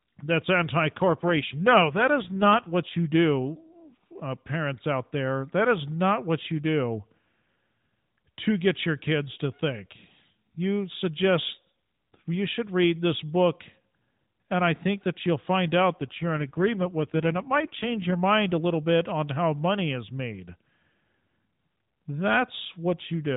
that's anti corporation. No, that is not what you do, uh, parents out there. That is not what you do to get your kids to think. You suggest you should read this book, and I think that you'll find out that you're in agreement with it, and it might change your mind a little bit on how money is made. That's what you